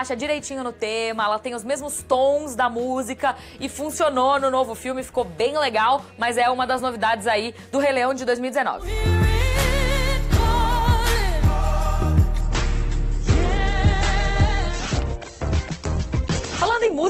direitinho no tema, ela tem os mesmos tons da música e funcionou no novo filme, ficou bem legal, mas é uma das novidades aí do Rei Leão de 2019.